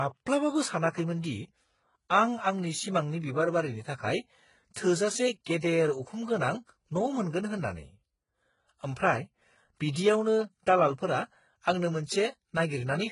माब्लाबाबो सानाखैमोनदि आं आंनि सिमांनि बिबारबारिनि थाखाय थोजासे गेदेर उखुम गोनां न' मोनगोन होन्नानै, आमफ्राय बिदियावनो दालालफोरा आंनो मोनसे नायगिरनानै